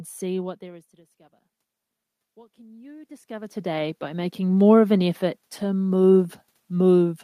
see what there is to discover what can you discover today by making more of an effort to move move